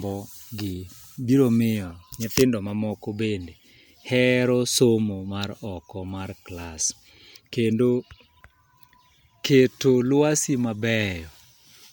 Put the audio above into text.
gi. Biro miyo nyithindo ma moko bende hero somo mar oko mar klas. Kendo keto lwasi ma beyo